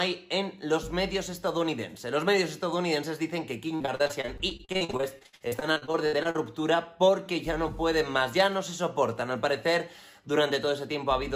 hay en los medios estadounidenses. Los medios estadounidenses dicen que Kim Kardashian y Kanye West están al borde de la ruptura porque ya no pueden más, ya no se soportan. Al parecer durante todo ese tiempo ha habido